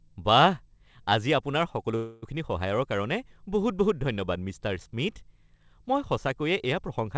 বাহ, আজি আপোনাৰ সকলোখিনি সহায়ৰ কাৰণে বহুত বহুত ধন্যবাদ, মিষ্টাৰ স্মিথ। মই সঁচাকৈয়ে এয়া প্ৰশংসা